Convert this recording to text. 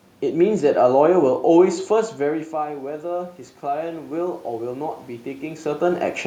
it means that a lawyer will always first verify whether his client will or will not be taking certain action